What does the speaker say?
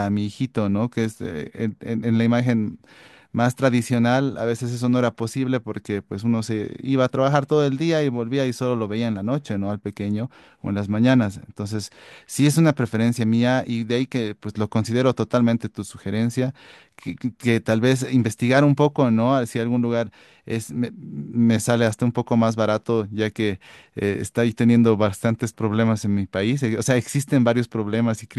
a mi hijito, ¿no? Que es eh, en, en- en la imagen más tradicional, a veces eso no era posible porque pues uno se iba a trabajar todo el día y volvía y solo lo veía en la noche, ¿no? Al pequeño o en las mañanas. Entonces, sí es una preferencia mía y de ahí que pues lo considero totalmente tu sugerencia que, que- que tal vez investigar un poco, ¿no? Si algún lugar es, me, me sale hasta un poco más barato, ya que eh, estoy teniendo bastantes problemas en mi país. Eh, O sea, existen varios problemas y